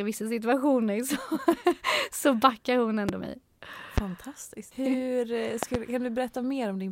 vissa situationer så, så backar hon ändå mig. Fantastiskt. Hur, eh, kan du berätta mer om din